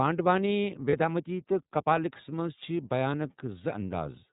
پانڈوانی، ویدامتی تہٕ کپالکس منٛز چھِ بیانٕک زٕ اَنٛداز۔